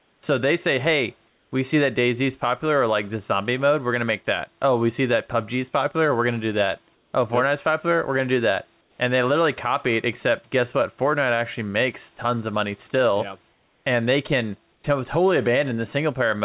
So they say, hey, we see that DayZ's popular, or like the zombie mode, we're gonna make that. Oh, we see that PUBG's popular, we're gonna do that. Oh, Fortnite's popular, we're gonna do that. And they literally copied, except guess what? Fortnite actually makes tons of money still, yeah. and they can totally abandon the single player